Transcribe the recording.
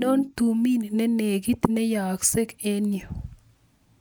Ainon tumin nenegit neyaaksei en yu